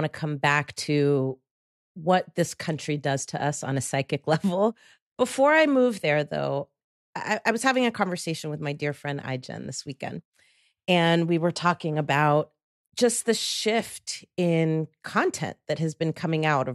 to come back to what this country does to us on a psychic level. Before I move there though, I, I was having a conversation with my dear friend Ijen this weekend and we were talking about just the shift in content that has been coming out over